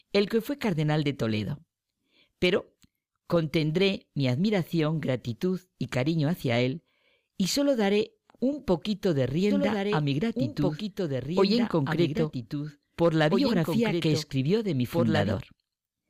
el que fue cardenal de Toledo. Pero contendré mi admiración, gratitud y cariño hacia él, y solo daré un poquito de rienda a mi gratitud, hoy en concreto, por la biografía que escribió de mi fundador.